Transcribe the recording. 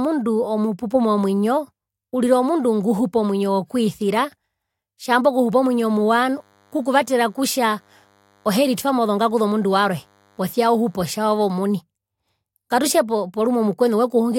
omundu omupupu momwinyo urira omundu nguhupa omwinyo wokwisira tjamba okuhupa omwinyo muwa nu kukuvatera kutja oheritwamo mozongaku zomundu warwe posia uhupe otjaove omuni, ngatutje rumwe omukwenu wekuhungire